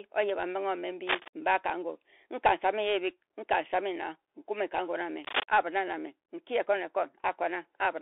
oyeba-mbinghe omeh mbi mbee ka ngun. Nka nsam-enya ebik, nka nsame-nya, ahben-na na meh nki ekon-na-ekon ahben-na